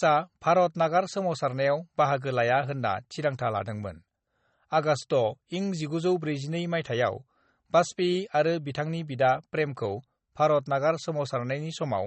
भारत नागार सोमावसारनायाव बाहागो लाया होनना थिरांथा लादोंमोन, आगष्ट' इं 1942 माइथायाव वाजपेयी आरो बिथांनि बिदा प्रेमखौ भारत नागार सोमावसारनायनि समाव